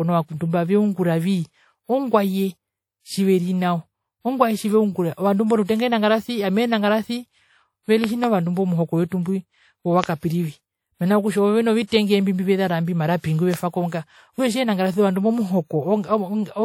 nu ovakwetu mba veunguravii ongwaye tjiveri nao ongwaeye tjiveungura ovandu mbo rutenga ami eenangarasi ami eenangarasi veri tjinge ovandu mba omuhoko wetu mbwi wovakapirivi mena kutja mena kutja veno vitenge imbi mbivezara mbi omarapi nguvazara mbi omarapi nguvetwako nga okutja otjee ndaasi kutja ovandu mbo muhoko